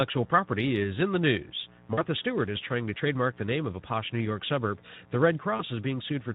Intellectual property is in the news. Martha Stewart is trying to trademark the name of a posh New York suburb. The Red Cross is being sued for